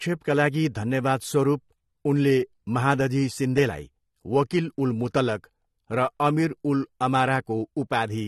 लागि धन्यवादस्वरूप, उनले महादजी सिन्देलाई वकिल उल मुतलक र अमीर उल अमाराको उपाधि